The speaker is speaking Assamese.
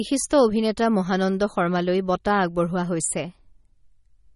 বিশিষ্ট অভিনেতা মহানন্দ শৰ্মালৈ বঁটা আগবঢ়োৱা হৈছে